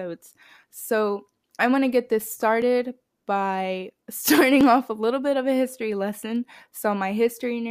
So I want to get this started by starting off a little bit of a history lesson. So, my history